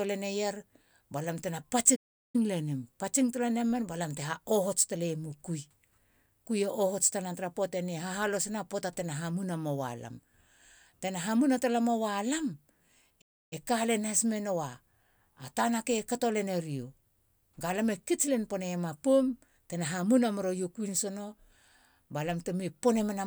leneier. balamtena patsing lenim. patsing tala namen balamte ha ohots taleiemu kui. kui e ohots talana tara poata ni. hahalosona pota tena hamuna mua lam tena hamuna talamoia lam. e ka len has menoa a tana ke kato lenerio. Ga lam e kits poniema poum. tena hamuna meruia kuin sono. balamte mi ponamen a